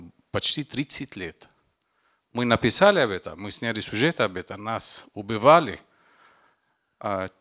почти 30 лет. Мы написали об этом, мы сняли сюжет об этом, нас убивали, а